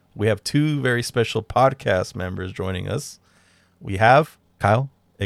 We have two very special podcast members joining us. We have Kyle,